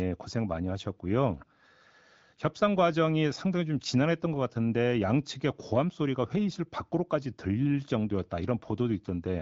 네, 고생 많이 하셨고요. 협상 과정이 상당히 좀 지난했던 것 같은데 양측의 고함 소리가 회의실 밖으로까지 들릴 정도였다 이런 보도도 있던데